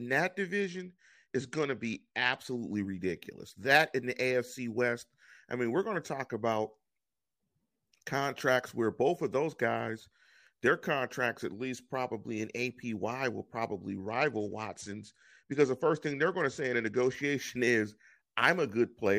that division is going to be absolutely ridiculous. That in the AFC West, I mean, we're going to talk about contracts where both of those guys – their contracts, at least probably in APY, will probably rival Watson's because the first thing they're going to say in a negotiation is, I'm a good player.